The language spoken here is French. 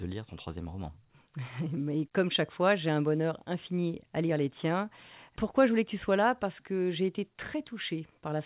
de lire ton troisième roman. Mais comme chaque fois, j'ai un bonheur infini à lire les tiens. Pourquoi je voulais que tu sois là Parce que j'ai été très touchée par la